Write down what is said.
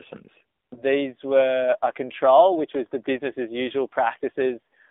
comparisons. These were a control, which was the business as usual practices